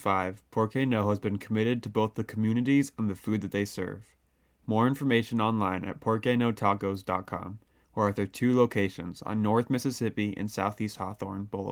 2005, Porque No has been committed to both the communities and the food that they serve. More information online at porquenotacos.com or at their two locations on North Mississippi and Southeast Hawthorne